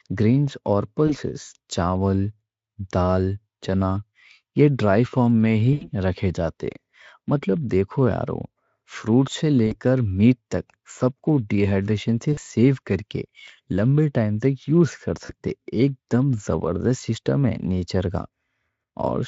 گرینز اور پلسز، چاول، دال، چنا یہ ڈرائی فارم میں ہی رکھے جاتے مطلب دیکھو یارو، فروٹ سے لے کر میٹ تک سب کو ڈیہیڈریشن سے سیف کر کے لمبے ٹائم تک یوز کر سکتے، ایک دم زبردست سسٹم ہے نیچر کا اور